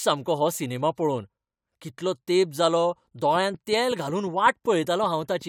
सामकों हो सिनेमा पळोवन! कितलो तेंप जालो दोळ्यांत तेल घालून वाट पळयतालों हांव ताची.